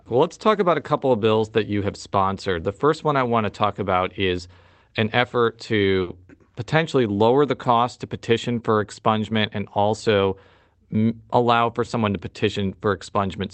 Well, let's talk about a couple of bills that you have sponsored. The first one I want to talk about is an effort to potentially lower the cost to petition for expungement and also allow for someone to petition for expungement